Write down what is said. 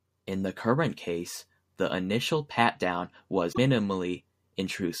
In the current case, the initial pat-down was minimally intrusive.